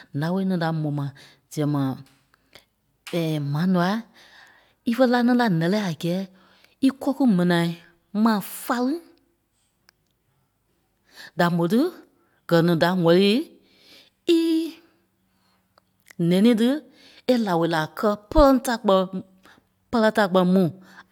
nao ní da mò mai dia mai Ma Nuwa ífe laa ní la a gɛɛ í kɔkí-mena maa fáleŋ. Da mó tí gɛ nì da wɛ̀li í nɛnî tí é láo la kɛi poŋ da kpelɔ pɛrɛ ta kpɛ́ni mu